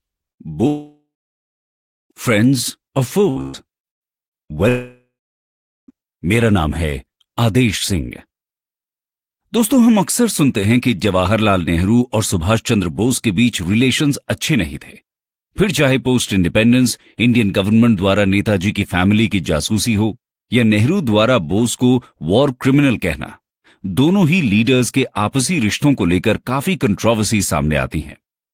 Bose friends और फोज मेरा नाम है आदेश सिंह दोस्तों हम अक्सर सुनते हैं कि जवाहरलाल नेहरू और सुभाष चंद्र बोस के बीच रिलेशंस अच्छे नहीं थे फिर चाहे पोस्ट इंडिपेंडेंस इंडियन गवर्नमेंट द्वारा नेताजी की फैमिली की जासूसी हो या नेहरू द्वारा बोस को वॉर क्रिमिनल कहना दोनों ही लीडर्स के आपसी रिश्तों को लेकर काफी कंट्रोवर्सी सामने आती हैं